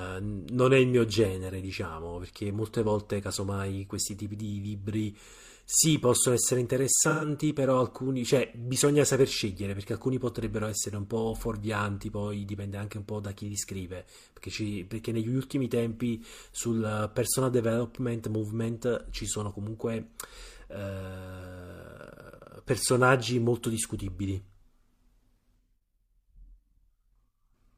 eh, non è il mio genere, diciamo, perché molte volte, casomai, questi tipi di libri sì, possono essere interessanti, però alcuni, cioè, bisogna saper scegliere, perché alcuni potrebbero essere un po' fuorvianti, poi dipende anche un po' da chi li scrive. Perché, ci- perché negli ultimi tempi sul eh, personal development movement ci sono comunque eh, personaggi molto discutibili.